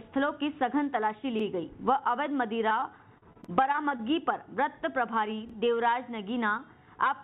स्थलों की सघन तलाशी ली गई व अवैध मदिरा बरामदगी पर व्रत प्रभारी देवराज नगीना